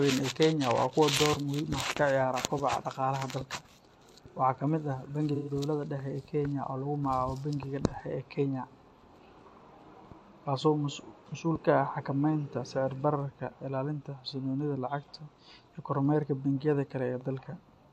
waaweyn ee Kenya waa kuwo door muhiim ah ka ciyaara kobaca dhaqaalaha dalka. Waxaa kamid ah bangiga dowladda dhexe ee Kenya oo lagu magacaabo Bangiga Dhexe ee Kenya, kaas oo masuul ka ah xakameynta sicir bararka, ilaalinta xasilloonida lacagta, iyo kormeerka bangiyada kale ee dalka.